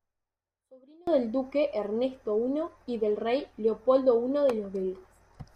Sobrino del duque Ernesto I y del rey Leopoldo I de los Belgas.